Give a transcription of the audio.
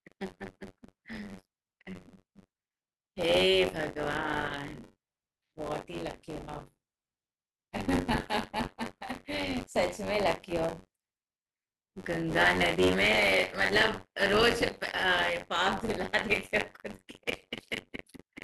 है हे भगवान बहुत ही लकी हो आप सच में लकी हो गंगा नदी में मतलब रोज अ, पाप धुला देते हो खुद के